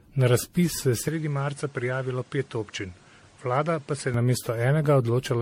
Na razpis se je sredi marca prijavilo pet občin, vlada pa se je namesto enega odločala